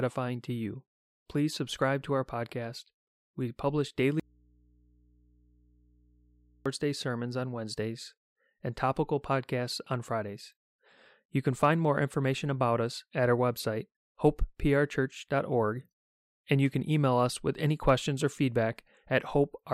edifying to you please subscribe to our podcast. We publish daily Lord's Day sermons on Wednesdays, and topical podcasts on Fridays. You can find more information about us at our website, hopeprchurch.org, and you can email us with any questions or feedback at